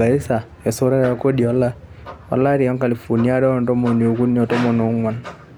Garissa esotore e kodi o lari lo nkalifuni are o tomon okuni tomon oonguan